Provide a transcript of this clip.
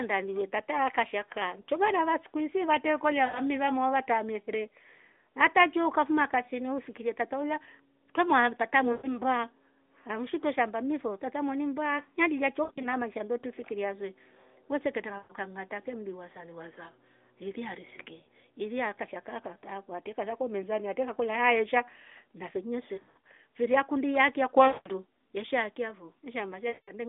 kianadaliwe tataa akasha kaa ncho vana va sikuhisi vatrekolya vammi vamwao vatramie kre hata chiyo ukafuma kasini umfikirie tata ulya twre muwaa tata moni mmbaa namshi twre shaamba mmifo tratra moni mmba naliilya choki na mashambe twre fikiria shwe we sengetra handru kang'ata fe mliwasa liwasa ili arisike ili akasha kaa katraakua atri kwasaakwa ho mezani hatra kakolya haaesha nafe ne seka mfiri akundi iatria kwa mnndu neshaatria fo neshaamba si